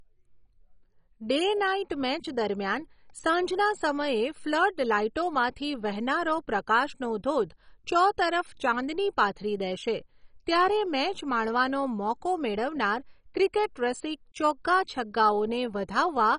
day night match દરમિયાન સાંજના સમયે ફ્લડ લાઈટોમાંથી વહેનારો પ્રકાશનો ધોધ ચોતરફ ચાંદની પાથરી દેશે ત્યારે મેચ માણવાનો મોકો મેળવનાર ક્રિકેટરસિક ચોગ્ગા છગ્ગાઓને વધાવવા